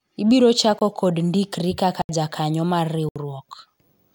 ibiro chako kod ndikri kaka jakanyo mar riwruok